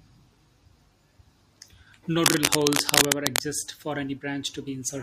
No drill holes, however, exist for any branch to be inserted